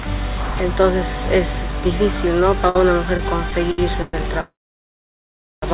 Entonces es difícil, ¿no? Para una mujer conseguirse el trabajo,